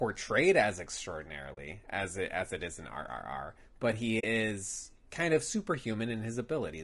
portrayed as extraordinarily as it as it is in RRR, but he is kind of superhuman in his abilities